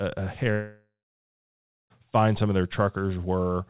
a, hair find some of their truckers were